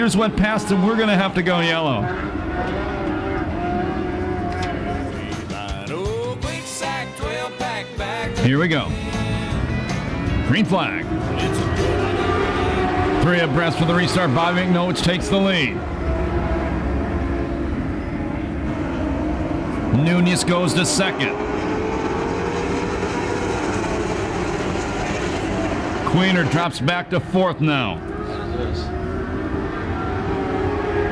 went past him, we're going to have to go yellow. Here we go. Green flag. Very abreast for the restart. Bobby Michnowicz takes the lead. Nunez goes to second. Queener drops back to fourth now.